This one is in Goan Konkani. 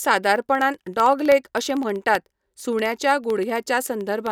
सादारणपणान 'डॉग्लेग' अशें म्हण्टात, सुण्याच्या गुडघ्याच्या संदर्भांत.